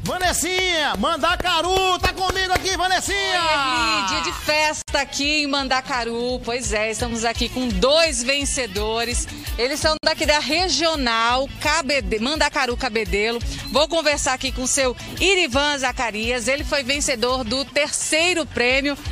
Vanessinha, Mandacaru, tá comigo aqui, Vanessinha! Oi, dia de festa aqui em Mandacaru. Pois é, estamos aqui com dois vencedores. Eles são daqui da regional Mandacaru Cabedelo. Vou conversar aqui com o seu Irivan Zacarias. Ele foi vencedor do terceiro prêmio.